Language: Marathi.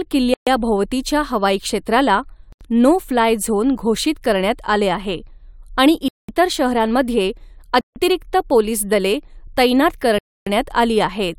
किल्ल्याभोवतीच्या हवाई क्षेत्राला नो फ्लाय झोन घोषित करण्यात आले आहे आणि इतर शहरांमध्ये अतिरिक्त पोलीस दले तैनात करण्यात आली आहेत.